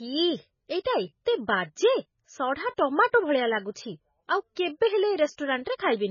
ଛିଃ! ଏଇଟା ଏତେ ବାଜେ! ସଢ଼ା ଟମାଟୋ ଭଳିଆ ଲାଗୁଛି, ଆଉ କେବେ ହେଲେ ଏ ରେଷ୍ଟୁରାଣ୍ଟରେ ଖାଇବିନି